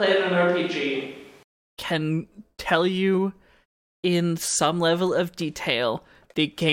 played an RPG can tell you in some level of detail the